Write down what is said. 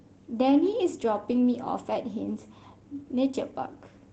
Denny is dropping me off at Hindhede Nature Park